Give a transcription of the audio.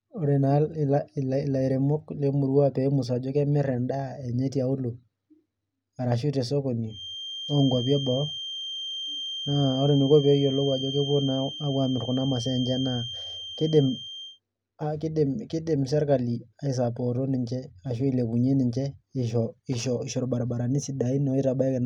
Ore naa ilairemok Lemurua, peemus ajo kemir edaa enye, Anya, tiaulo ashu tosokoni loo nkwashen eboo, aapuo Aamir Kuna kwashen enye. kidim sirkali aisapoota ninche aisho ilbarinarani sidain pee itabaiki